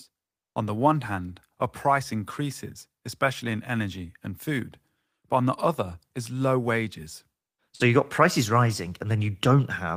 On the one hand, a price increases, especially in energy and food, but on the other is low wages. So you've got prices rising, and then you don't have